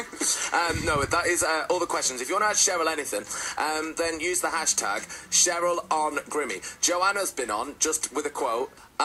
us. Um, no, that is uh, all the questions. If you want to ask Cheryl anything, um, then use the hashtag Cheryl on Grimmy. Joanna's been on just with a quote